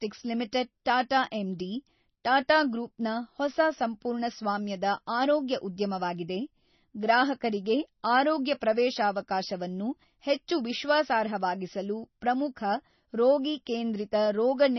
limited Tata MD, Tata ಗ್ರೂಪ್ನ ಹೊಸ ಸಂಪೂರ್ಣ ಸ್ವಾಮ್ಯದ ಆರೋಗ್ಯ ಉದ್ಯಮವಾಗಿದೆ, ಗ್ರಾಹಕರಿಗೆ ಆರೋಗ್ಯ ಪ್ರವೇಶಾವಕಾಶವನ್ನು ಹೆಚ್ಚು ವಿಶ್ವಾಸಾರ್ಹವಾಗಿಸಲು ಪ್ರಮುಖ, ರೋಗಿ ಕೇಂದ್ರಿತ